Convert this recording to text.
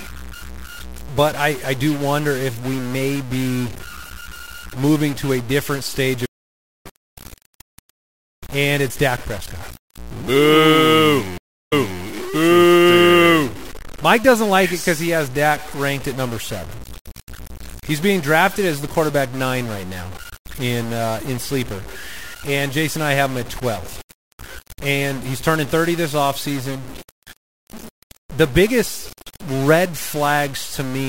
but I I do wonder if we may be moving to a different stage of And it's Dak Prescott. Boom! Mm. Boom! Mike doesn't like yes. it because he has Dak ranked at number seven. He's being drafted as the quarterback nine right now in uh, in sleeper, and Jason and I have him at twelve. And he's turning thirty this offseason the biggest red flags to me